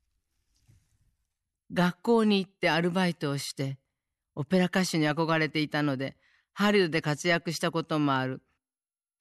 学校に行ってアルバイトをして、オペラ歌手に憧れていたので、ハリウッドで活躍したこともある。